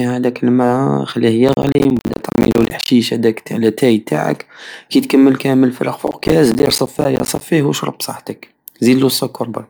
فيه داك الماء خليه يغلي ومبعدا ترميلو لحشيش هداك تع لاتاي تاعك كي تكمل كامل فرغ فوق كاس دير صفاية صفيه وشرب بصحتك زيدلو السكر برك